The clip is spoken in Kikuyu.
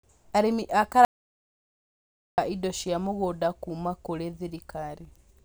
Arĩmi a karati wa indo cia mũgũnda kuma kũrĩ thirikari